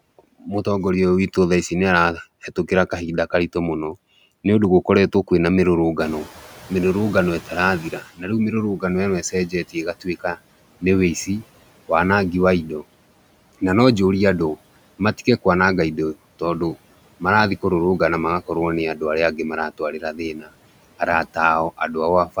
mũtongoria ũyũ witũ tha ici nĩarahĩtũkĩra kahinda karitũ mũno nĩũndũ gũkoretwo kũrĩ na mĩrũrũngano. Mĩrũrũngano ĩtarathira na rĩu mĩrũrũngano ĩno ĩcenjetie ĩgatuĩka nĩ wũici, wanangi wa indo na no njũrie andũ matige kwananga indo tondũ marathiĩ kũrũrũngana magakorwo nĩ andũ arĩa angĩ maratwarĩra thĩna, arata ao andũ a